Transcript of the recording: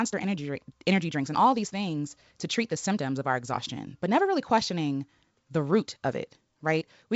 monster energy, energy drinks and all these things to treat the symptoms of our exhaustion, but never really questioning the root of it, right? We